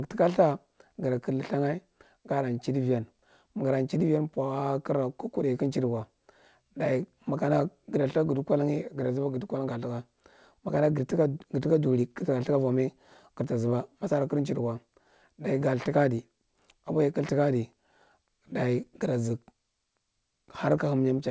Magatikathug gata klithugah gara chidi inviyan magala chidi iviyan powh how kaga kuɗɗe kaga chidi ka ma kamagaza thuka gadokkomye katazuba. Gudokkol gathka makanu gretika gatika duri kagre tathka great zuba masara kagre chiɗɗi ko daye ga thikadi abohiya kaga thukadi harka himye chooh